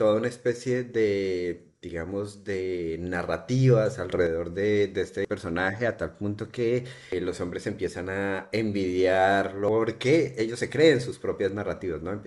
toda una especie de, digamos, de narrativas alrededor de, de este, personaje a tal punto que eh, los hombres empiezan a envidiarlo porque ellos se creen sus propias narrativas, ¿no?